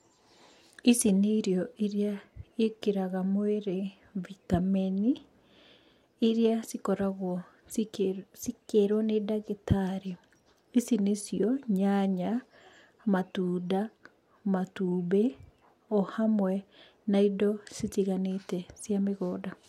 Ici nĩ irio iria ciĩkagĩra mwĩrĩ vitamin iria cikoragwo cikĩrwo nĩ ndagĩtarĩ. Ici nĩcio nyanya matunda matumbĩ o hamwe na indo citiganĩte cia mĩgũnda.